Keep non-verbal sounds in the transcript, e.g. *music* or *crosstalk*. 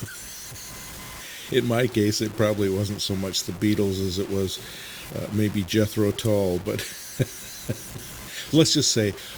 in my case, it probably wasn't so much the Beatles as it was uh, maybe Jethro Tull, but *laughs* let's just say